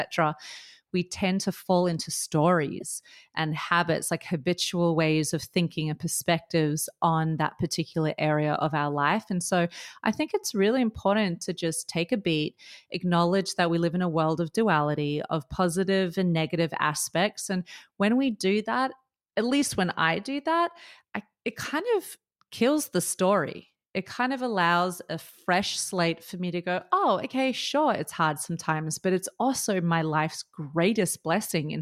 etc we tend to fall into stories and habits, like habitual ways of thinking and perspectives on that particular area of our life. And so I think it's really important to just take a beat, acknowledge that we live in a world of duality, of positive and negative aspects. And when we do that, at least when I do that, I, it kind of kills the story it kind of allows a fresh slate for me to go, oh, okay, sure, it's hard sometimes, but it's also my life's greatest blessing in